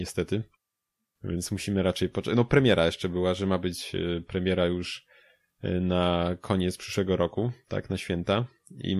niestety. Więc musimy raczej poczekać. No premiera jeszcze była, że ma być y, premiera już y, na koniec przyszłego roku, tak, na święta i